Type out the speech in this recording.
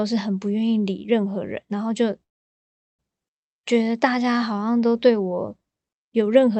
候是很不愿意理任何人，然后就，觉得大家好像都对我有任何